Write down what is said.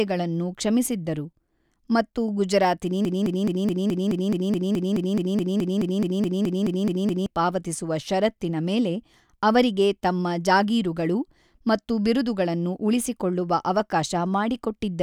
ದಾಭಡೆಗಳನ್ನು ಕ್ಷಮಿಸಿದ್ದರು ಮತ್ತು ಗುಜರಾತಿನಿಂದ ಪಾವತಿಸುವ ಷರತ್ತಿನ ಮೇಲೆ ಅವರಿಗೆ ತಮ್ಮ ಜಾಗೀರುಗಳು ಮತ್ತು ಬಿರುದುಗಳನ್ನು ಉಳಿಸಿಕೊಳ್ಳುವ ಅವಕಾಶ ಮಾಡಿಕೊಟ್ಟಿದ್ದರು.